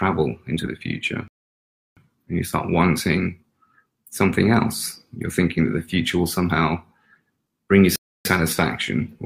travel into the future and you start wanting something else. You're thinking that the future will somehow bring you satisfaction, or